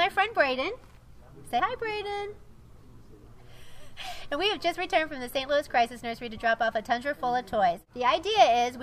my friend Braden. Say hi, Braden. And we have just returned from the St. Louis Crisis Nursery to drop off a tundra full of toys. The idea is